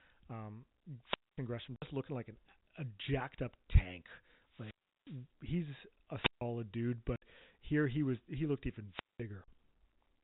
Um, Gresham just looking like an a jacked up tank. he's a solid dude, but here he was he looked even bigger.